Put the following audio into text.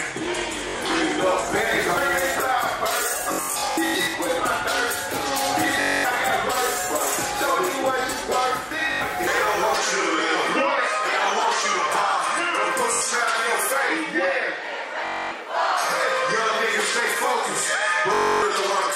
stay focused, but really wanna